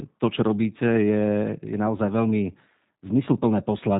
to, čo robíte, je, je naozaj veľmi zmysluplné poslanie